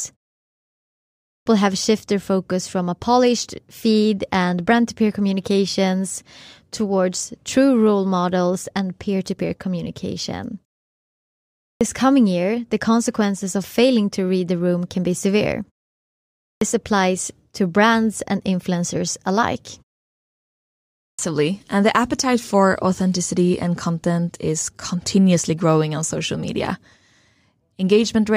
people have shifted their focus from a polished feed and brand to peer communications towards true role models and peer to peer communication. this coming year, the consequences of failing to read the room can be severe. this applies to brands and influencers alike. Massively. And the appetite for authenticity and content is continuously growing on social media engagement